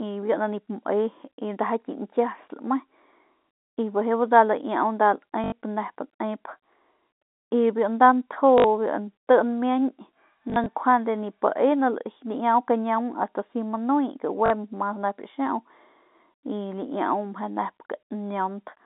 y biu ni nip me ndaja ki ñkias lame y bijiy bu nda laiau nep nep nep y biu nda nju biu nti nmiañ ni njuande nip me laiau kañiaungast asi manuy kaguemp mas nep xiau y laiau meje nep kañiaunt